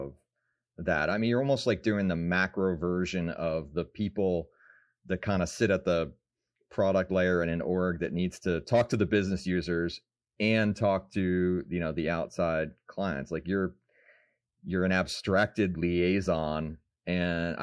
of that? I mean, you're almost like doing the macro version of the people that kind of sit at the product layer in an org that needs to talk to the business users and talk to you know the outside clients like you're you're an abstracted liaison and